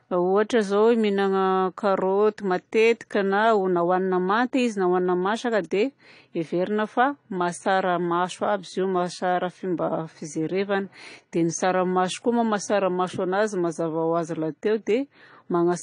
Ohatra izao mihinagna karaoty matetika na o- ohanina manta izy na ohanina masaka dia heverina fa mahatsara maso aby izy io, mahatsara fomba fijerevana. Dia ny tsaramaso koa moa amin'ny maha-tsaramaso azy lahateo dia manatsara